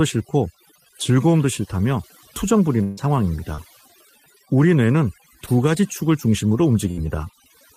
싫고 즐거움도 싫다며 투정 부리는 상황입니다. 우리 뇌는 두 가지 축을 중심으로 움직입니다.